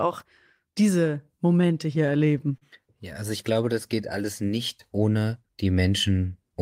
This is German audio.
auch diese Momente hier erleben. Ja, also ich glaube, das geht alles nicht ohne die Menschen